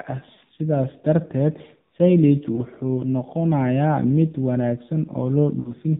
ah sidhas darted silage wuxu noqonayo mid wanagsan oo lodofin